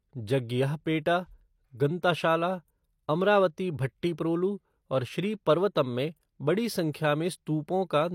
जग्गियाहपेटा, गंताशाला, अमरावती भट्टीप्रोलु और श्री पर्वतम में बड़ी संख्या में स्तूपों का